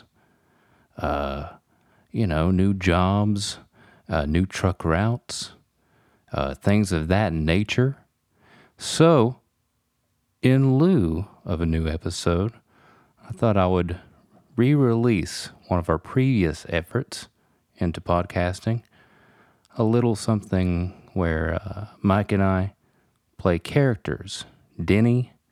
Uh, you know, new jobs, uh, new truck routes, uh, things of that nature. So, in lieu of a new episode, I thought I would re release one of our previous efforts into podcasting a little something where uh, Mike and I play characters Denny